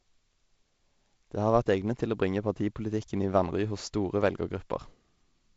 Det har vært egnet til å bringe partipolitikken i vanry hos store velgergrupper.